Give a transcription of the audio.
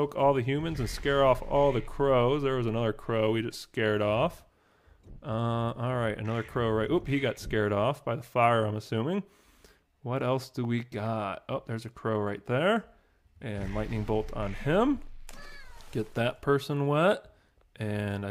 all the humans and scare off all the crows. There was another crow we just scared off. Uh, all right, another crow right. Oop, he got scared off by the fire, I'm assuming. What else do we got? Oh, there's a crow right there. And lightning bolt on him. Get that person wet. And I